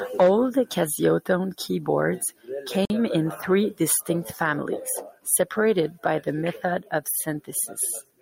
Old Casiotone keyboards came in three distinct families, separated by the method of synthesis.